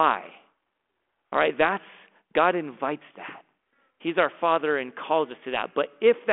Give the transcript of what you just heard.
Why? All right, that's God invites that. He's our father and calls us to that. But if